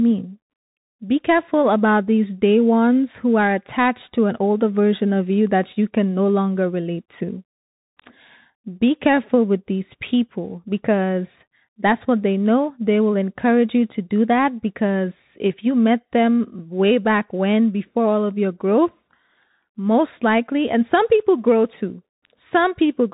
mean. Be careful about these day ones who are attached to an older version of you that you can no longer relate to be careful with these people because that's what they know. They will encourage you to do that because if you met them way back when, before all of your growth, most likely, and some people grow too. Some people